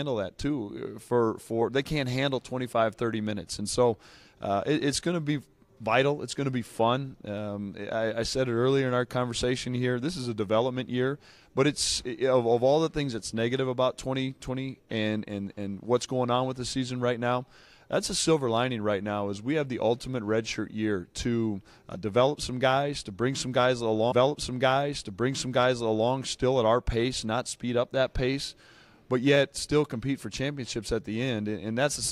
handle that too uh, for for they can't handle 25 30 minutes and so uh, it, it's going to be vital. It's going to be fun. Um, I, I, said it earlier in our conversation here. This is a development year, but it's of, of, all the things that's negative about 2020 and, and and what's going on with the season right now. That's a silver lining right now is we have the ultimate redshirt year to uh, develop some guys, to bring some guys along still at our pace, not speed up that pace, but yet still compete for championships at the end. And, and that's the